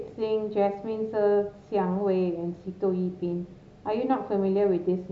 Sing Jasmine Ser Xiang Wei and Sitoh Yih Pin are you not familiar with these